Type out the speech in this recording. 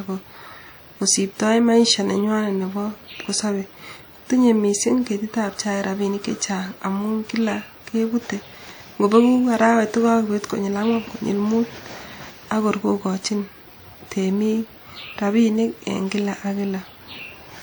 kosiptoi maishengwai nebo kipkosobei .Tinyei mising ketitab chaik rapinik chechang amune kila kebutei, ngo pekuu arawet kokakebut konyil angwan, konyil muut, akor kokochin temik rapinik eng kila ak kila.